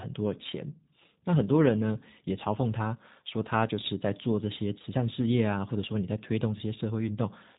很多的钱。那很多人呢也嘲讽他说他就是在做这些慈善事业啊，或者说你在推动这些社会运动，